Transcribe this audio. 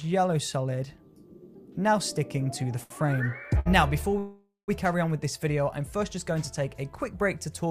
yellow solid now sticking to the frame. Now, before we carry on with this video, I'm first just going to take a quick break to talk